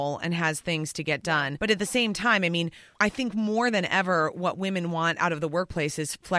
yeah. and has things to get done. But at the same time, I mean, I think more than ever, what women want out of the workplace is